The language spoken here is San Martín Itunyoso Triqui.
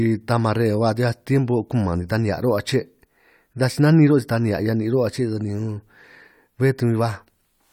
ta mare hua ri'hiaj tiempo o' kuman ni ta nihia' ro' aché taj si nanin ro' si ta nihia' hia nin' ro' aché sani bé ta huin baj.